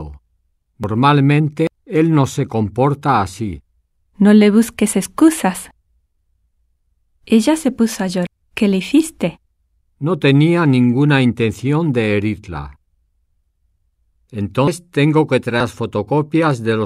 Normalmente, él no se comporta así. No le busques excusas. Ella se puso a llorar. ¿Qué le hiciste? No tenía ninguna intención de herirla. Entonces tengo que traer las fotocopias de los